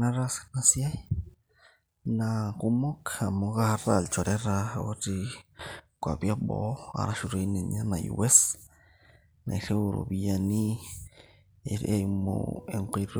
naatasa ena siai na kumok amu kaata ilchoreta ooti nkuapi ebo arashu naji ninye U.S.A nairiu ropiani eimu enkoitoi